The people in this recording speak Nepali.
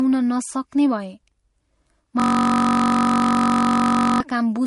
आउन नसक्ने भएँ। काम